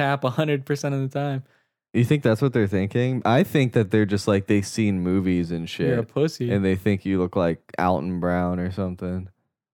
tap hundred percent of the time. You think that's what they're thinking? I think that they're just like they've seen movies and shit. You're a pussy. And they think you look like Alton Brown or something